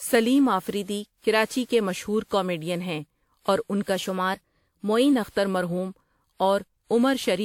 سلیم آفریدی کراچی کے مشہور کامیڈین ہیں اور ان کا شمار معین اختر مرحوم اور عمر شریف